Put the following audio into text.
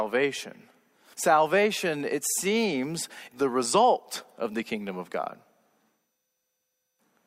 salvation. Salvation, it seems, the result of the kingdom of God.